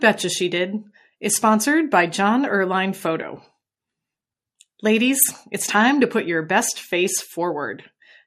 Betcha She Did is sponsored by Jon Erlien Photo. Ladies, it's time to put your best face forward.